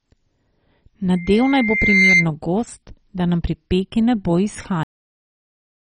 Nadev naj bo primerno gost, da nam pri peki ne bo izhajal.